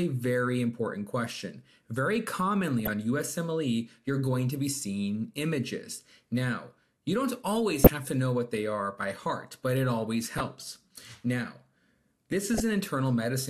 very important question. Very commonly on USMLE, you're going to be seeing images. Now, you don't always have to know what they are by heart, but it always helps. Now, this is an internal medicine